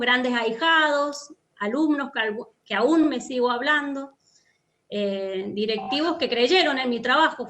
grandes ahijados, alumnos que aún me sigo hablando. Eh, directivos que creyeron en mi trabajo